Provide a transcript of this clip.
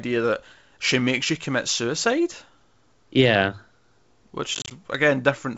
idea that she makes you commit suicide. Yeah, which is again different